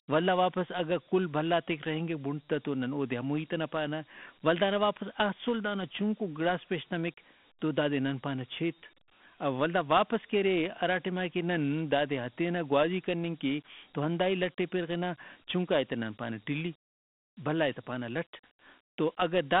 ولدا واپس اگہ کل بھلا تیک رہینگک بُھنڈ تہ تو نن اودے ہمو ہیت ئنا پانہ ولدانا واپس اسل دانا چُنکو گڑاس پیشتمک تو دادے نن پانہ چیت۔ او ولدا واپس کہ ارے ہرا ٹائما کہ نن دادے ہتینہ گوازی کننگ کہ تو ہنداہی لٹ ئے نن پرغنہ چُنکائے تہ نن پانہ ٹِلی بھلائے تہ پانہ لٹ۔ تو اگہ